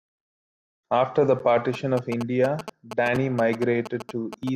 After the Partition of India, Dani migrated to